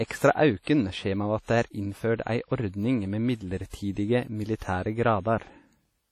ekstra auken kjem av at det er innførd ei ordning med midlertidige militære gradar.